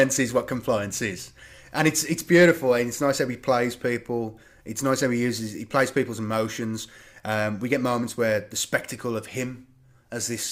is what compliance is and it's it's beautiful and it's nice how he plays people it's nice how he uses he plays people's emotions um, we get moments where the spectacle of him as this